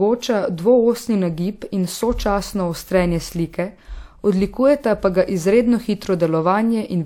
omogoča dvoosni nagib in sočasno ostrenje slike, odlikujeta pa ga izredno hitro delovanje in